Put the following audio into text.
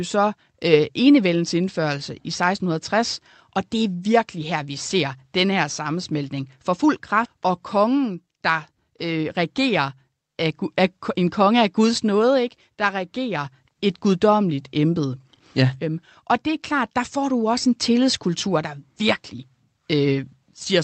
så øh, enevældens indførelse i 1660, og det er virkelig her, vi ser den her sammensmeltning for fuld kraft, og kongen, der øh, regerer af, af, en konge af Guds nåde, ikke, der regerer et guddommeligt embede. Ja. Øhm, og det er klart, der får du også en tillidskultur, der virkelig øh, siger